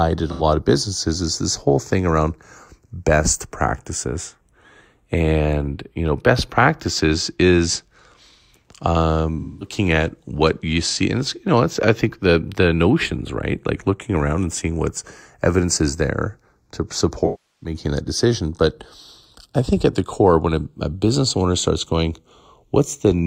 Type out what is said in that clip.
lot of businesses is this whole thing around best practices. And, you know, best practices is um, looking at what you see. And it's, you know, it's, I think the, the notions, right? Like looking around and seeing what's evidence is there to support making that decision. But I think at the core, when a, a business owner starts going, what's the